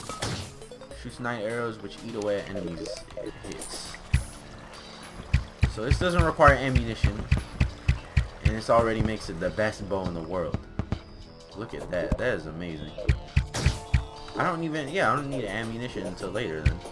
Shoots nine arrows, which eat away at enemies' hits. So this doesn't require ammunition and this already makes it the best bow in the world. Look at that. That is amazing. I don't even, yeah, I don't need ammunition until later then.